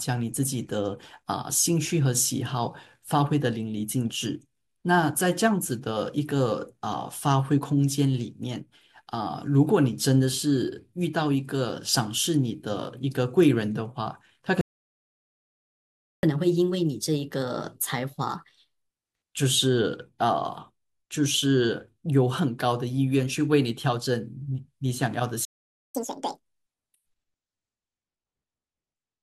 将你自己的啊、兴趣和喜好发挥得淋漓尽致。那在这样子的一个啊、发挥空间里面啊、如果你真的是遇到一个赏识你的一个贵人的话，他可能会因为你这一个才华。就是呃，就是有很高的意愿去为你调整你你想要的薪水。对，